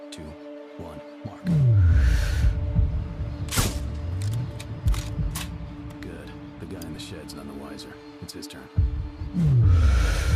two, guy in the shed's none the wiser. It's his turn.